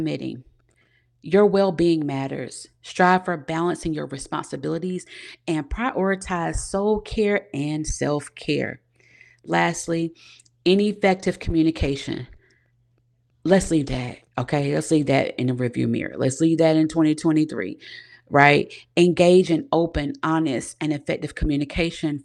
Your well being matters. Strive for balancing your responsibilities and prioritize soul care and self care. Lastly, ineffective communication. Let's leave that, okay? Let's leave that in the review mirror. Let's leave that in 2023, right? Engage in open, honest, and effective communication